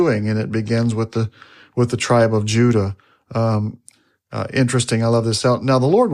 doing, and it begins with the with the tribe of Judah. Um, uh, interesting. I love this. Out now, the Lord